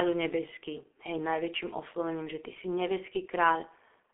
nebeský, hej, najväčším oslovením, že ty si nebeský kráľ